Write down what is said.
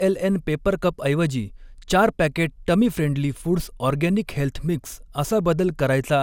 SLN paper कपऐवजी चार packet tummy friendly foods organic health mix असा बदल करायचा